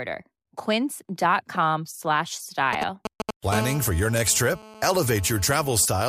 order. Quince.com slash style. Planning for your next trip? Elevate your travel style